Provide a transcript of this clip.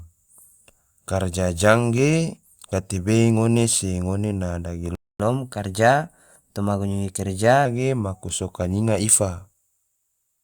karja jang ge gatebe ngone na dagilom karja toma ganyihi karja ge maku soka nyinga ifa,